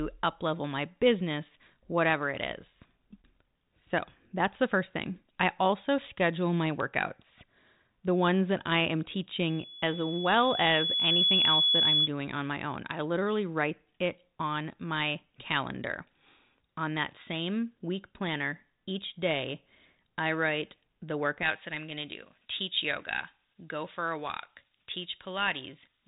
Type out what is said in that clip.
up level my business, whatever it is. So that's the first thing. I also schedule my workouts the ones that I am teaching as well as anything else that I'm doing on my own. I literally write it on my calendar. On that same week planner, each day, I write the workouts that I'm going to do teach yoga, go for a walk, teach Pilates,